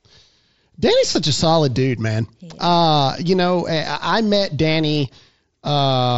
Danny's such a solid dude, man. Uh, you know, I met Danny uh